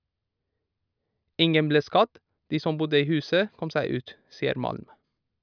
- Ingen ble skadd, de som bodde i huset kom seg ut , sier Malm.